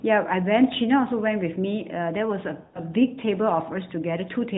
I went cinna also went with me uh there was uh big table of us together two